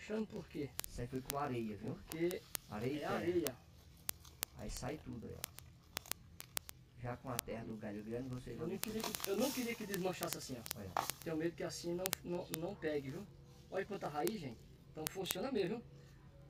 por quê? Isso aí foi com areia, viu? Porque areia é areia. Aí sai tudo aí, ó. Já com a terra do galho grande, você eu não, queria que, eu não queria que desmanchasse assim, ó. Olha. Tenho medo que assim não, não, não pegue, viu? Olha quanta raiz, gente. Então funciona mesmo, viu?